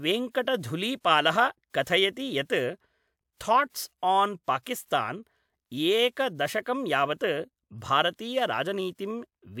वेङ्कटधुलीपालः कथयति यत् thoughts on Pakistan, एकदशकं यावत् भारतीयराजनीतिं